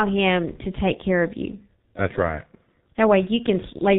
Him to take care of you. That's right. That way you can lay